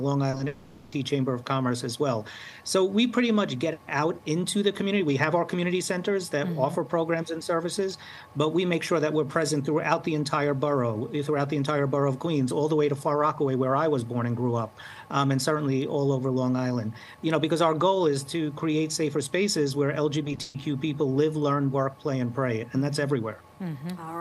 Long Island Chamber of Commerce as well. So we pretty much get out into the community. We have our community centers that mm-hmm. offer programs and services, but we make sure that we're present throughout the entire borough, throughout the entire borough of Queens, all the way to Far Rockaway Rockaway, where I was born and grew up, um, and certainly all over Long Island. You know, because our goal is to create safer spaces where LGBTQ people live, learn, work, play, and pray, and that's everywhere. Mm -hmm. all